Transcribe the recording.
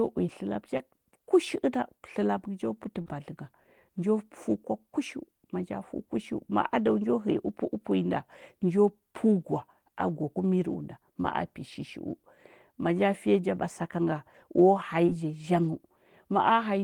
uya tləlam ja kushi əna tləlam ngə njo pətə mbadlənga njo fəu kwa kushiu manja fəu kushu ma’a ad awa njo həya upu-upunyi nda njo pəu gwa a gwa ki mirəu nda maa pi shishiu manja fiya ja ba sakanga o hanyi ja zhangzəu, mala hanyi